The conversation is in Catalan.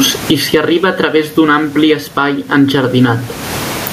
i s'hi arriba a través d'un ampli espai enjardinat.